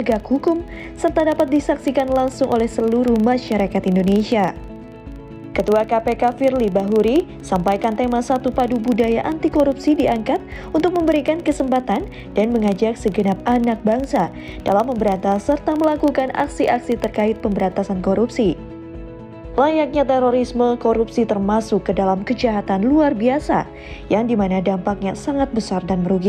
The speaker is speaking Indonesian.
penegak hukum, serta dapat disaksikan langsung oleh seluruh masyarakat Indonesia. Ketua KPK Firly Bahuri sampaikan tema satu padu budaya anti korupsi diangkat untuk memberikan kesempatan dan mengajak segenap anak bangsa dalam memberantas serta melakukan aksi-aksi terkait pemberantasan korupsi. Layaknya terorisme, korupsi termasuk ke dalam kejahatan luar biasa yang dimana dampaknya sangat besar dan